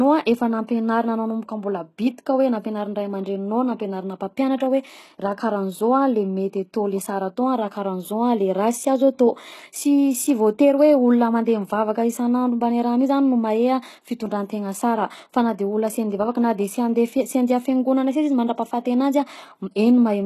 a efa nampianarina nanomboka mbola bitika hoe, nampianarin-dray aman-dreninao, nampianarina mpampianatra hoe raha karahan'izao le mety atao le sara atao, raha karahanzao a le raha sy azo atao, sy sy voatery hoe olona mandeha mivavaka isan'andro mbana raha mi zany no mahe a fitondrantena sara fa na de olona sy andeha mivavaka, na de sy andeha fi- sy andeha fiangonana si izy mandram-pahafaty ananjy a hegny mahay